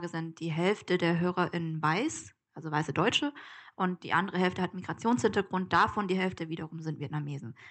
sind die Hälfte der HörerInnen weiß, also weiße Deutsche, und die andere Hälfte hat Migrationshintergrund, davon die Hälfte wiederum sind Vietnamesen.